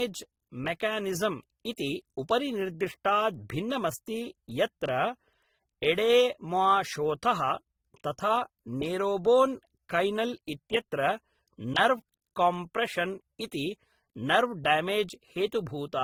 mechanism इति उपरिनिर्दिष्टात् भिन्नमस्ति यत्र एडेमाशोथः तथा नेरोबोन् कैनल् इत्यत्र नर्व्ह् कोम्प्रेशन् इति नर्व्ह् डामेज् हेतुभूताः